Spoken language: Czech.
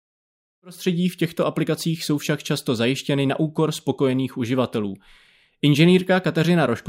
Podmínky prostředí v těchto aplikacích jsou však často zajištěny na úkor spokojených uživatelů. Inženýrka Kateřina